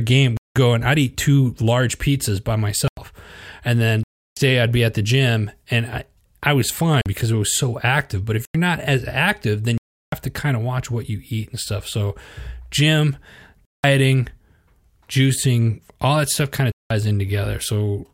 game, go and I'd eat two large pizzas by myself. And then day I'd be at the gym and I, I was fine because it was so active. But if you're not as active, then have to kind of watch what you eat and stuff. So, gym, dieting, juicing, all that stuff kind of ties in together. So,